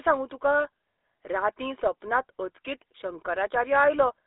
सांगू तुका, रातीं सपनांत अचकीत शंकराचार्य आयलो